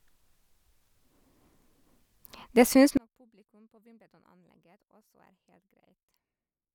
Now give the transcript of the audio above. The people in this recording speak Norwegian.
Det syns nok publikum på Wimbledon-anlegget også er helt greit.